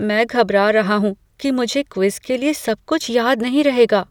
मैं घबरा रहा हूँ कि मुझे क्विज़ के लिए सब कुछ याद नहीं रहेगा।